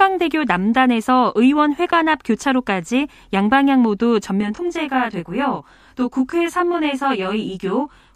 서강대교 남단에서 의원회관 앞 교차로까지 양방향 모두 전면 통제가 되고요. 또 국회 3문에서 여의 2교,